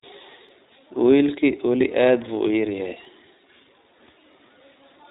Wiilku weli aad buu u yar yahay